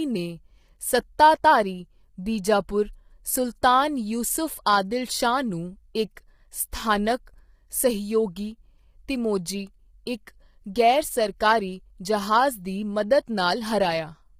ਨੇ ਸੱਤਾਧਾਰੀ ਬੀਜਾਪੁਰ ਸੁਲਤਾਨ ਯੂਸਫ ਆਦਿਲ ਸ਼ਾਹ ਨੂੰ ਇੱਕ ਸਥਾਨਕ ਸਹਿਯੋਗੀ, ਤਿਮੋਜੀ, ਇੱਕ ਗ਼ੈਰ ਸਰਕਾਰੀ ਜਹਾਜ਼ ਦੀ ਮਦਦ ਨਾਲ ਹਰਾਇਆ।